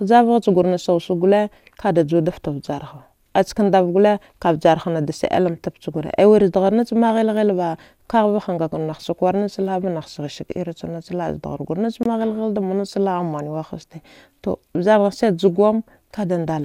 ga at juwa da fte vjaraha aska ndava gwal ka juwa da fte vjaraha, saolila ntaba cugure bi ahila hila va kava gwal ka zdahara nicki kavilivila she iyi ci ba zdra gwre, naci vghilhil ha